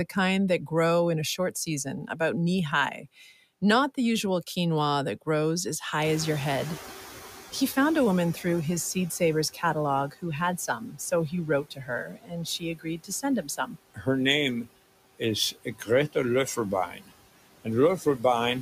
kind that grow in a short season, about knee high, not the usual quinoa that grows as high as your head. He found a woman through his Seed Savers catalog who had some, so he wrote to her and she agreed to send him some. Her name is Greta Lufferbein, and Lufferbein